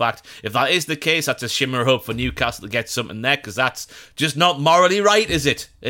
fact. If that is the case, that's a shimmer hope for Newcastle to get something there because that's just not morally right, is it?